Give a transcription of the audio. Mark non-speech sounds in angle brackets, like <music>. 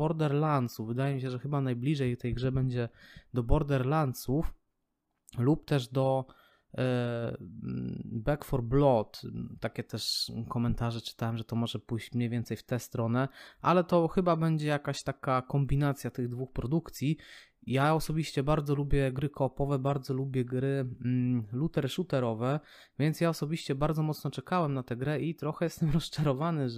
Borderlandsu, wydaje mi się, że chyba najbliżej tej grze będzie do Borderlandsów lub też do Yy, Back for Blood, takie też komentarze czytałem, że to może pójść mniej więcej w tę stronę, ale to chyba będzie jakaś taka kombinacja tych dwóch produkcji. Ja osobiście bardzo lubię gry koopowe, bardzo lubię gry mm, looter shooterowe, więc ja osobiście bardzo mocno czekałem na tę grę i trochę <laughs> jestem rozczarowany,